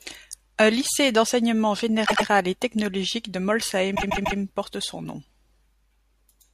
Un lycée d'enseignement général et technologique de Molsheim porte son nom.